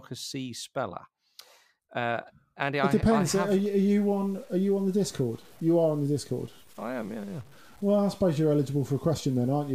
C. Speller. Uh, Andy, it depends. I have... are, you, are, you, on? Are you on the Discord? You are on the Discord. I am. Yeah, yeah. Well, I suppose you're eligible for a question then, aren't you?